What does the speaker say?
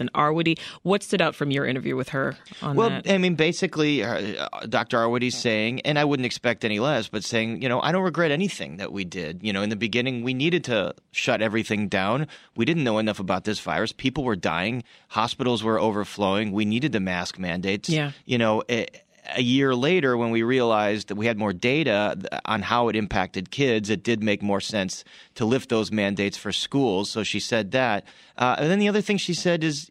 Arwady. What stood out from your interview with her? well, that? I mean, basically, uh, uh Dr. Arwady's saying, and I wouldn't expect any less, but saying, you know, I don't regret anything that we did. You know, in the beginning, we needed to shut everything down. We didn't know enough about this virus. People were dying. Hospitals were overflowing. We needed the mask mandates. Yeah. You know, it, eh, a year later, when we realized that we had more data on how it impacted kids, it did make more sense to lift those mandates for schools. So she said that. Uh, and then the other thing she said is,